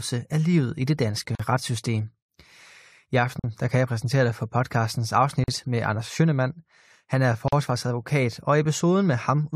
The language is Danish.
af livet i det danske retssystem. I aften der kan jeg præsentere dig for podcastens afsnit med Anders Schønnemann. Han er forsvarsadvokat, og episoden med ham